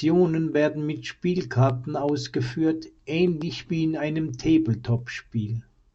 Aktionen werden mit Spielkarten ausgeführt, ähnlich wie in einem Tabletop-Spiel.